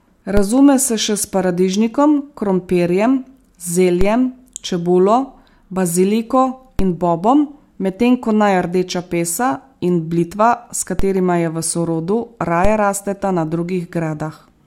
Razume se še s paradižnikom, krompirjem, zeljem, čebulo, baziliko in bobom, medtem ko naj rdeča pesa in blitva, s katerima je v sorodu, raje rasteta na drugih gredah.